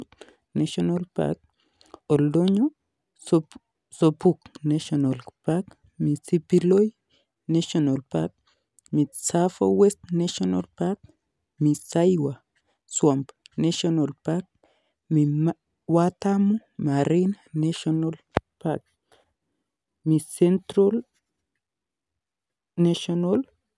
national park, Oldonyo sabuk national park, siliboi national park, Mii tsavo west national park, saiwa swamp national park, mi watamu national park, mi central national